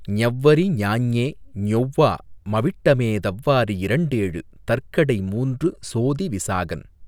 ஞவ்வரி ஞாஞே ஞொவ்வா மவிட்டமே தவ்வாரி யிரண்டேழு தற்கடை மூன்று சோதி விசாகந்